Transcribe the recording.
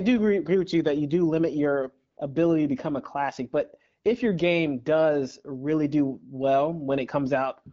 do agree, agree with you that you do limit your ability to become a classic, but if your game does really do well when it comes out